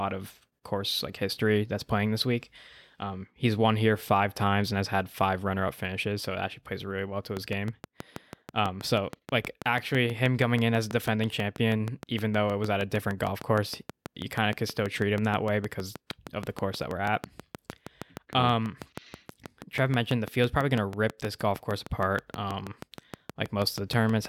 lot of course like history that's playing this week. Um, he's won here five times and has had five runner-up finishes, so it actually plays really well to his game. Um, so like actually him coming in as a defending champion, even though it was at a different golf course, you kind of could still treat him that way because of the course that we're at. Cool. Um, Trev mentioned the field's probably going to rip this golf course apart. Um, like most of the tournaments